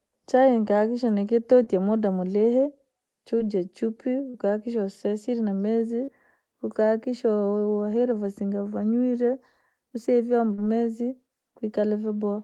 Chai nkaakikisha nookiitootiya muda mulihi, chujaa chupii, ukaakikisha wosesirie na mezi, ukahakikishe uuhile vasinga vanywile, usie vyombo mezi kwakile vyaboha.